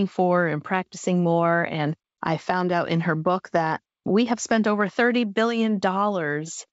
for and practicing more. And I found out in her book that we have spent over $30 billion